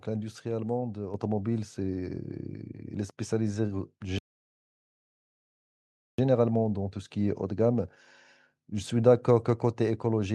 l'industrie allemande automobile, c'est, elle est spécialisée généralement dans tout ce qui est haut de gamme. Je suis d'accord que côté écologique,